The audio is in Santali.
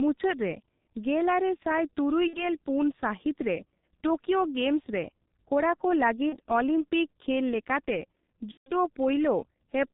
ᱢᱩᱪᱟᱹᱫ ᱨᱮ, ᱜᱮᱞᱟᱨᱮ ᱥᱟᱭ ᱛᱩᱨᱩᱭ ᱜᱮᱞ ᱯᱩᱱ ᱥᱟᱹᱦᱤᱛ ᱨᱮ ᱴᱳᱠᱤᱣᱳ ᱜᱮᱢᱥ ᱨᱮ ᱠᱚᱲᱟ ᱠᱚ ᱞᱟᱹᱜᱤᱫ ᱚᱞᱤᱢᱯᱤᱠ ᱠᱷᱮᱞ ᱞᱮᱠᱟᱛᱮ ᱡᱩᱰᱳ ᱯᱳᱭᱞᱳ ᱦᱮᱯᱮᱨᱟᱣ